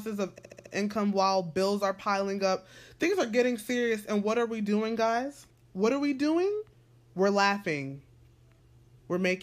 of income while bills are piling up things are getting serious and what are we doing guys what are we doing we're laughing we're making